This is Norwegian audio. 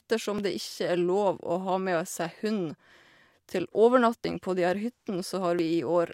ettersom det ikke er lov til å ha med o seg hund til overnatting på de her hyttene, så har vi i år